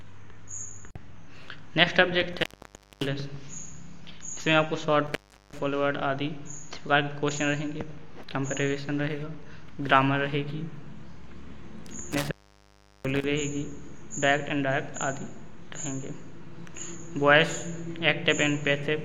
next subject English इसमें आपको short followed आदि इस प्रकार के क्वेश्चन रहेंगे कंपेरिवेशन रहेगा ग्रामर रहेगी रहेगी डायरेक्ट एंड डायरेक्ट आदि रहेंगे वॉइस एक्टिव एंड पैसिव